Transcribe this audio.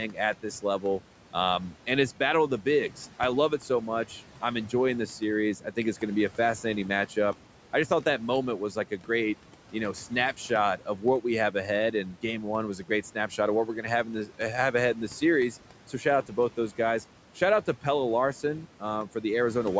at this level. Um, and it's Battle of the Bigs. I love it so much. I'm enjoying the series. I think it's going to be a fascinating matchup. I just thought that moment was like a great, you know, snapshot of what we have ahead. And game one was a great snapshot of what we're going to have in the have ahead in the series. So shout out to both those guys. Shout out to Pelle Larsson um, for the Arizona